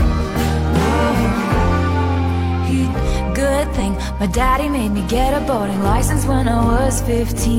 My daddy made me get a boating license when I was 15